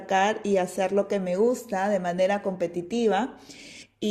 destacar y hacer lo que me gusta de manera competitiva.